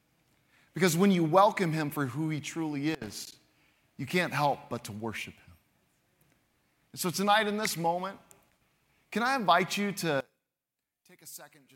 Because when you welcome him for who he truly is, you can't help but to worship him. And so tonight, in this moment, can I invite you to take a second